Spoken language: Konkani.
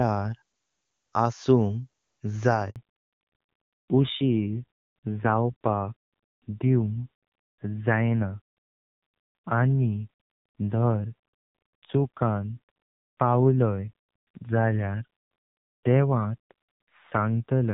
वेळार आसुंग जाय, उशीर जावपाक दीवंग जाईना। आणि धर चुकान पावलाई जल्या तेवट सांगतलाई